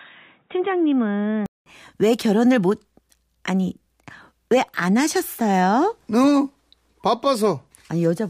팀장님은 왜 결혼을 못 아니 왜 안 하셨어요? 응 바빠서 아니